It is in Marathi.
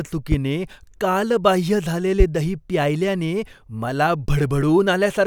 नजरचुकीने कालबाह्य झालेले दही प्यायल्याने मला भडभडून आल्यासारखे